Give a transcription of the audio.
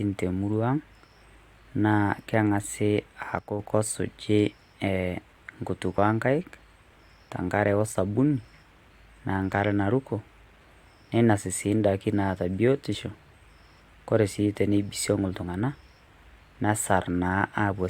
te murua ang' naa keng'asi aaku kesuji enkutukuo ok nkaik te nk'are osabuni naa enk'are naruko, neinosi sii idaiki naata biotisho ore sii tenibisong' iltung'anak nesarr naa aapuo